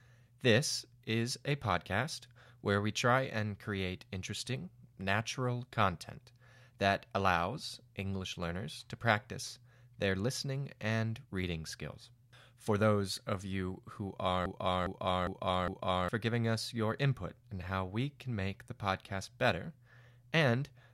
this is a podcast where we try and create interesting, natural content that allows English learners to practice their listening and reading skills. For those of you who are for giving us your input and how we can make the podcast better and